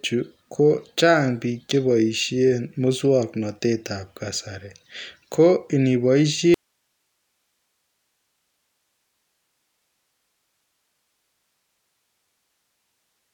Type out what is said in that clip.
chuu ko chaang biik che baisheen musangnatet ab kasari ko inibaisheen